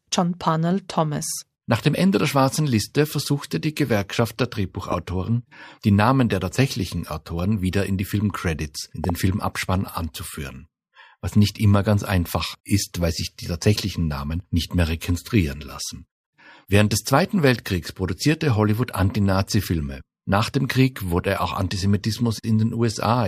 John Parnell Thomas. Nach dem Ende der schwarzen Liste versuchte die Gewerkschaft der Drehbuchautoren, die Namen der tatsächlichen Autoren wieder in die Filmcredits, in den Filmabspann anzuführen, was nicht immer ganz einfach ist, weil sich die tatsächlichen Namen nicht mehr rekonstruieren lassen. Während des Zweiten Weltkriegs produzierte Hollywood Anti-Nazi-Filme. Nach dem Krieg wurde auch Antisemitismus in den USA